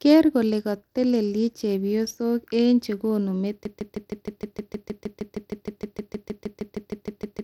Ker kole katelechke chepyosok eng chekonu metit